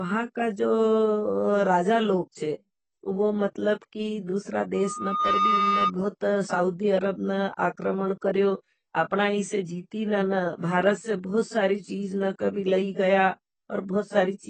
महा का जो राजा लोग है, वो मतलब की दूसरा देश न पर भी उनने बहुत साउधी अरब न आक्रमन करियो आपना इसे जीती। न न भारत से बहुत सारी चीज न कभी लई गया। और बहुत सारी चीज